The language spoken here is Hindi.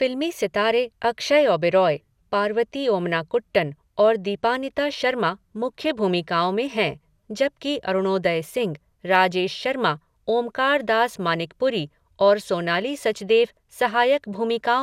फिल्मी सितारे अक्षय ओबेरॉय, पार्वती ओमनाकुट्टन और दीपानिता शर्मा मुख्य भूमिकाओं में हैं, जबकि अरुणोदय सिंह, राजेश शर्मा, ओमकार दास मानिकपुरी और सोनाली सचदेव सहायक भूमिकाओं